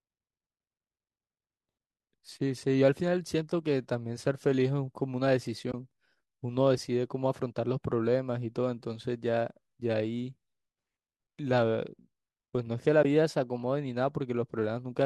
Sí, sí, yo al final siento que también ser feliz es un- como una decisión. Uno decide cómo afrontar los problemas y todo, entonces ya, ya ahí. Pues no es que la vida se acomode ni nada porque los problemas nunca